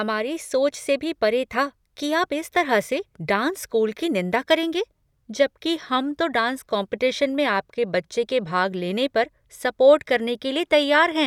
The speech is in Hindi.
हमारी सोच से भी परे था कि आप इस तरह से डांस स्कूल की निंदा करेंगे जबकि हम तो डांस कॉम्पेटिशन में आपके बच्चे के भाग लेने पर सपोर्ट करने के लिए तैयार हैं।